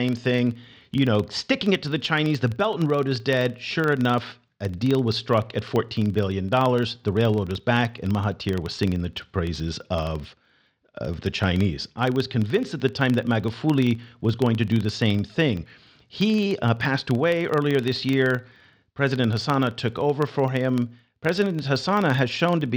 thing, you know, sticking it to the Chinese. The Belt and Road is dead. Sure enough, a deal was struck at $14 billion. The railroad was back, and Mahathir was singing the praises of, of the Chinese. I was convinced at the time that Magufuli was going to do the same thing. He uh, passed away earlier this year. President Hassana took over for him. President Hasana has shown to be